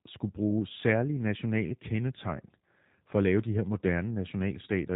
skulle bruge særlige nationale kendetegn for at lave de her moderne nationalstater